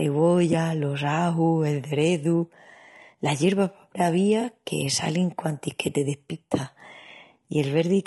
cebollas, los ajus, el cerezu, las yerbas bravías que salin quantis que te despistas,... i el verdi